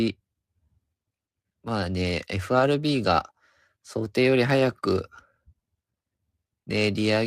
まあね、FRB が想定より早く、ね、利上